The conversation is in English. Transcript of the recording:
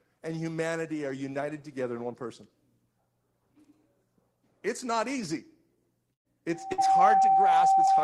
and humanity are united together in one person. It's not easy. It's, it's hard to grasp, it's hard to